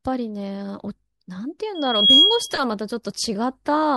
ぱりね、お、なんて言うんだろう、弁護士とはまたちょっと違った、